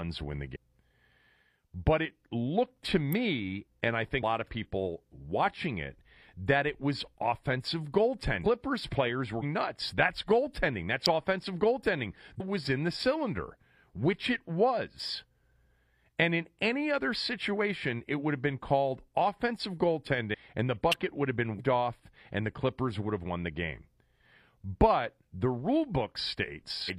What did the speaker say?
Suns win the But it looked to me, and I think lot of people watching it, that it was offensive goaltending. Clippers players were nuts. That's goaltending. That's offensive goaltending. was in the cylinder, which it was. And in any other situation, it would have been called offensive goaltending, and the bucket would have been off, and the Clippers would have won the game. But the rule book states, I